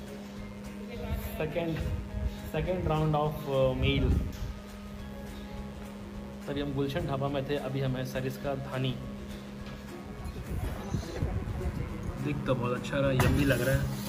second second round of meal तभी हम गुलशन ढाबा में थे अभी हम है सरिस्का धानी दिख तो बहुत अच्छा रहा यम्मी लग रहा